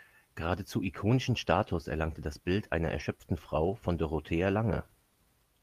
Geradezu ikonischen Status erlangte das Bild einer erschöpften Frau von Dorothea Lange.